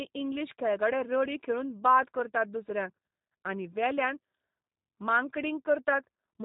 English खेळगडे रडी खेळून बाद करतात दुसऱ्यांक, आनी वेल्यान मांकडिंग करतात म्हूण